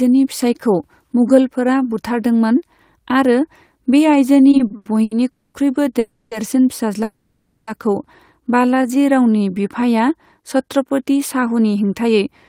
आइजोनि फिसाइखौ मुघलफोरा बुथारदोंमोन, आरो बे आइजोनि बयनिख्रुइबो देरसिन फिसाज्लाखौ बालाजि रावनि बिफाया छत्रपति शाहुनि हेंथायै